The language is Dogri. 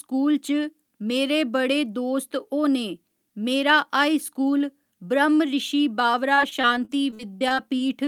स्कूल च मेरे बड़े दोस्त होने मेरा हाई स्कूल ब्रहमऋशि बावरा शांति विद्यापीठ